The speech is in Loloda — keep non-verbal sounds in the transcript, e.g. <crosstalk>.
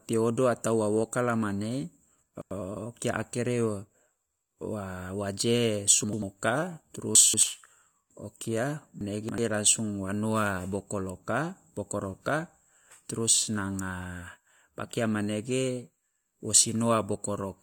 tiodo atau wa wokala mane <hesitation> kia akere wa waje sum oka trus o kia manege langsung wa noa bokoloka bokor oka trus nanga pakian manege wo si noa bokor